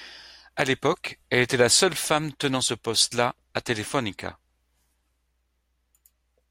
À l'époque, elle est la seule femme tenant ce poste là à Telefónica.